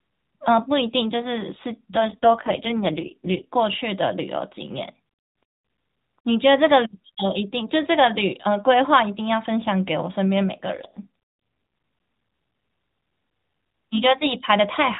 呃，不一定，就是是都都可以，就是你的旅旅过去的旅游经验，你觉得这个旅程一定就这个旅呃规划一定要分享给我身边每个人，你觉得自己排的太好